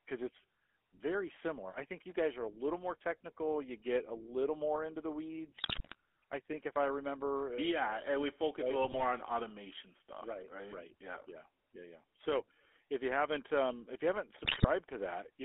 because it's very similar. I think you guys are a little more technical. You get a little more into the weeds. I think if I remember. Uh, yeah, and we focus right? a little more on automation stuff. Right. Right. Right. Yeah. Yeah. Yeah. Yeah. So if you haven't um if you haven't subscribed to that, you